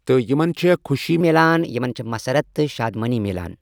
تہٕ یِمن چھےٚ خوشی میٛلان یِمن چھےٚ مسرت تہٕ شاد مٲنی میلان